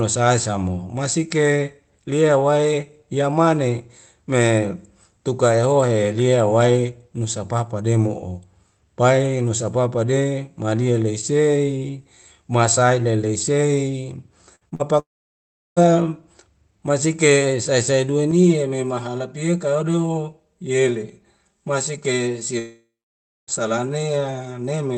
saesamo masike lea wae ya mane me tukae eohohe lie wae nusa papa demo'o pae nusa papa de malie lei sei, masai lele sei, mapakeyana yua masike sai sai lue nie e memahala pieka ado yele masike salanea neme